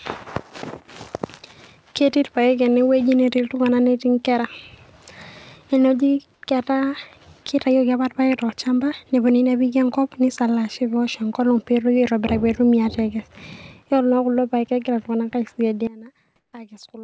ketii irpayek enewueji netii iltung'anak netii inkera eneji ketaa kitayioki apa irpayek tolchamba neponui nepiki enkop nisalaashi pewosh enkolong peetoyu aitobiraki petumi atekes yiolo naa kulo payek kegira iltung'anak aisaidiana akes kulo payek